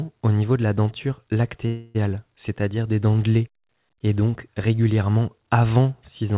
au niveau de la denture lactéale, c'est-à-dire des dents de lait, et donc régulièrement avant 6